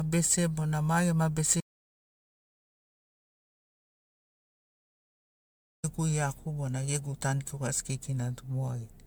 bese bona ma gema bese gegu iaku bona gegu tankiu asi kekeina tu moga